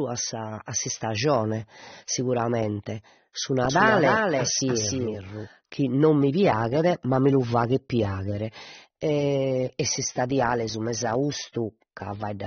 a sa a s'istajone seguramente, su Nadale a s'ierru chi non mi piaghet, ma mi lu faghet piagher e e s'istadiale su mesaustu ca faeddat